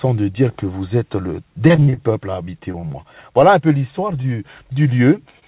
de dire que vous êtes le dernier peuple à habiter au moins. Voilà un peu l'histoire du, du lieu.